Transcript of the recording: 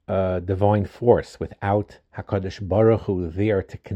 uh, divine force, without HaKadosh Baruch Hu there to